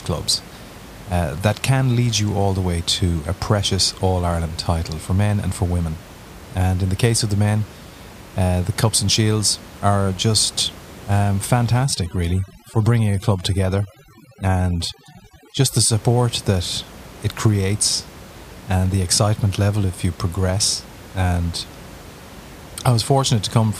clubs uh, that can lead you all the way to a precious All Ireland title for men and for women. And in the case of the men, uh, the Cups and Shields are just um, fantastic, really, for bringing a club together and just the support that it creates and the excitement level if you progress. And I was fortunate to come